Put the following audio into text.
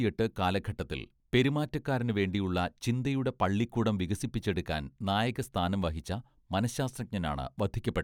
കാലഘട്ടത്തിൽ പെരുമാറ്റക്കാരന് വേണ്ടിയുള്ള ചിന്തയുടെ പള്ളിക്കൂടം വികസിപ്പിച്ചെടുക്കാൻ നായകസ്ഥാനം വഹിച്ച മനഃശാസ്ത്രജ്ഞനാണ് വധിക്കപ്പെട്ടത്